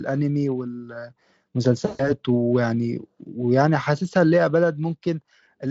الأنمي والمسلسلات ويعني ويعني حاسسها اللي هي بلد ممكن اللي